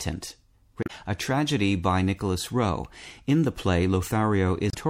written a tragedy by Nicholas Rowe. In the play, Lothario is notorious